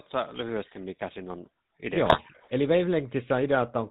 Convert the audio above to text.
sä lyhyesti, mikä siinä on idea? Joo, eli Wavelengthissä on idea, että on